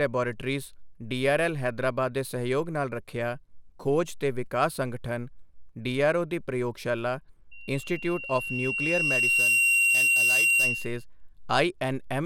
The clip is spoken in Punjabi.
ਲੈਬੋਰੇਟਰੀਜ਼ ਡੀਆਰਐੱਲ, ਹੈਦਰਾਬਾਦ ਦੇ ਸਹਿਯੋਗ ਨਾਲ ਰੱਖਿਆ ਖੋਜ ਤੇ ਵਿਕਾਸ ਸੰਗਠਨ, ਡੀਆਰਡੀਓ ਦੀ ਪ੍ਰਯੋਗਸ਼ਾਲਾ institute of nuclear medicine and allied sciences INMAS